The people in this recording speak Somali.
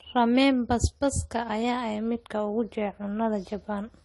Ramen basbaaska ayaa ah midka ugu jecel cunnada Japan.